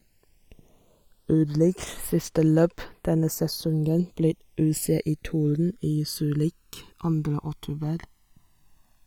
Ullrichs siste løp denne sesongen blir UCI-touren i Zürich 2. oktober.